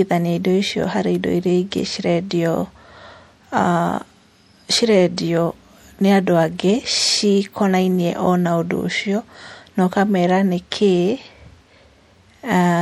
indo icio harĩ indo iria ingĩ cirendio aah cirendio nĩ andũ angĩ, cikonainie ona ũndũ ũcio, na ũkamera nĩkĩ aah